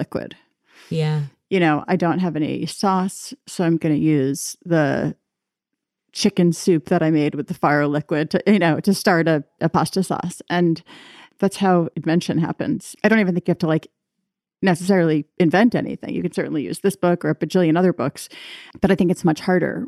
liquid. Yeah. You know, I don't have any sauce, so I'm going to use the chicken soup that I made with the farro liquid to, you know, to start a, a pasta sauce. And that's how invention happens. I don't even think you have to like necessarily invent anything. You can certainly use this book or a bajillion other books, but I think it's much harder